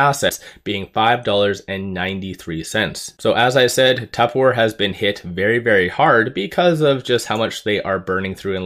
assets being $5.93. So as I said, Tupperware has been hit very, very hard because of just how much they are burning through. And a